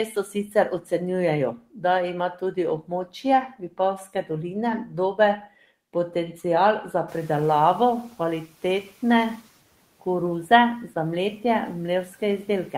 sicer ocenjujejo, da ima tudi območje Vipavske doline dober potencial za pridelavo kvalitetne koruze za mletje v mlevske izdelke.